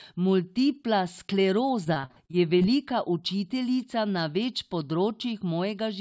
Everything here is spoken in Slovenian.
Multipla skleroza je velika učiteljica na več področjih mojega